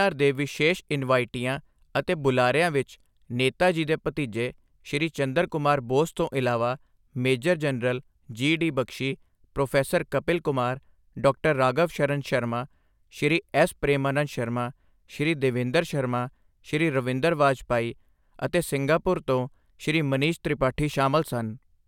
ਦੇ ਵਿਸ਼ੇਸ਼ ਇਨਵਾਈਟੀਆਂ ਅਤੇ ਬੁਲਾਰਿਆਂ ਵਿਚ ਨੇਤਾ ਜੀ ਦੇ ਭਤੀਜੇ ਸ਼੍ਰੀ ਚੰਦਰ ਕੁਮਾਰ ਬੋਸ ਤੋਂ ਇਲਾਵਾ major general G D Bakshi, professor Kapil Kumar, ਡਾ ਰਾਘਵ ਸ਼ਰਨ ਸ਼ਰਮਾ, ਸ੍ਰੀ ਐਸ ਪ੍ਰੇਮਾਨੰਦ ਸ਼ਰਮਾ, ਸ੍ਰੀ ਦੇਵੇਂਦਰ ਸ਼ਰਮਾ, ਸ੍ਰੀ ਰਵਿੰਦਰ ਵਾਜਪਾਈ ਅਤੇ ਸਿੰਗਾਪੁਰ ਤੋਂ ਸ੍ਰੀ ਮਨੀਸ਼ ਤ੍ਰਿਪਾਠੀ ਸ਼ਾਮਲ ਸਨ।